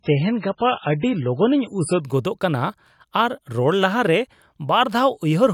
ᱛᱮᱦᱮᱧ ᱜᱟᱯᱟ ᱟᱹᱰᱤ ᱞᱚᱜᱚᱱᱤᱧ ᱩᱥᱟᱹᱫ ᱜᱚᱫᱚᱜ ᱠᱟᱱᱟ ᱟᱨ ᱨᱚᱲ ᱞᱟᱦᱟᱨᱮ ᱵᱟᱨ ᱫᱷᱟᱣ ᱩᱭᱦᱟᱹᱨ